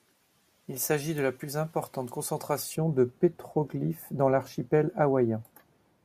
Il s'agit de la plus importante concentration de pétroglyphes dans l'archipel hawaïen.